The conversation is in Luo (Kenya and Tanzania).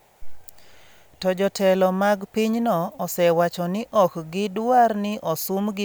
To jotelo mag pinyno osewacho ni ok gidwar ni osumgi